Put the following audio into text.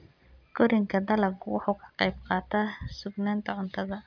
Koriinka dalaggu wuxuu ka qayb qaataa sugnaanta cuntada.